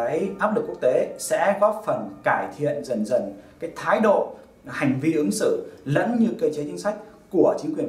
cái áp lực quốc tế sẽ góp phần cải thiện dần dần cái thái độ hành vi ứng xử lẫn như cơ chế chính sách của chính quyền